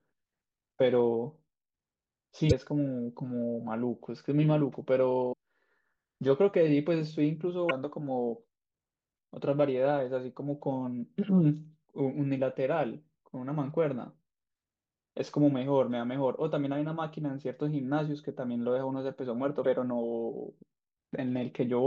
pero... Sí, es como, como maluco, es que es muy maluco, pero yo creo que ahí pues estoy incluso explorando como otras variedades, así como con un- unilateral, con una mancuerna, es como mejor, me da mejor. O también hay una máquina en ciertos gimnasios que también lo deja uno de peso muerto, pero no, en el que yo